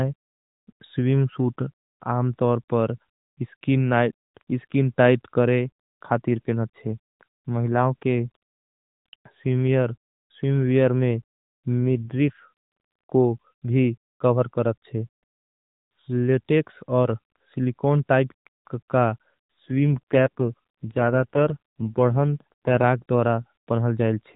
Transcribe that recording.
Swim suit आम तोर पर स्किन। टाइट करे खातीर पेनल चे महिलाओं के स्वीम वियर। में मी ड्रिफ को भी कबर करत चे लेटेक्स और सिलिकोन। टाइप का स्वीम कैप जादातर बढ़न तैराक दोरा पेनल जाएच्छे।